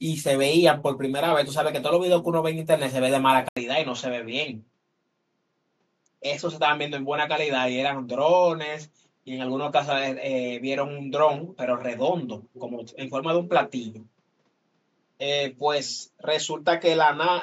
y se veían por primera vez. Tú sabes que todos los videos que uno ve en internet se ve de mala calidad y no se ve bien. Esos se estaban viendo en buena calidad y eran drones y en algunos casos eh, eh, vieron un dron, pero redondo, como en forma de un platillo. Eh, pues resulta que la, na-